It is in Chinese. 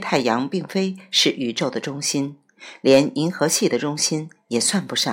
太阳并非是宇宙的中心，连银河系的中心也算不上，